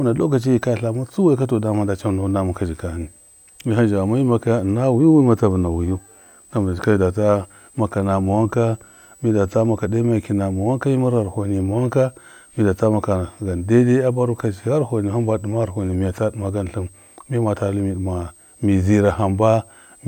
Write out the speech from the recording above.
loɔkaci mika tlama tsuwai katɔ daman da tsananɔ mama ka jikani wihani. Zhamamau mima kiya ina wiyu wima tabɨna wiyu, hamba zai jika midata maka nama wanka mida ta make de makyaki nama wanka mimar gharahɔ nima wanka midata maka gan daidai hamba a ruwɨn jika gharahɔnima gandaidai hamba dɨ dɨma gharahɔ nima ka miyata dɨma gan tlɨn mitalu mi zira hamba